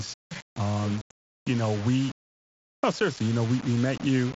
Um, you. you. know, we, no, oh, seriously, you know, we, we met you,